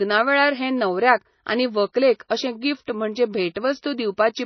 वेळार हे न्हवऱ्याक आनी व्हंकलेक अशें गिफ्ट म्हणजे भेट वस्तु दिवपाची